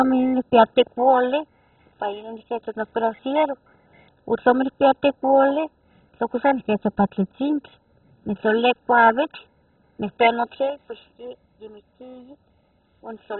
nicpiya ticolih ica inon niquitza braciero, tlacamo nicpiya ticoli tla ohcon san nicquitza ipan tlitzintli nictlalia couitl nicpeya notlicuil quemeh ihquigui nictlaleya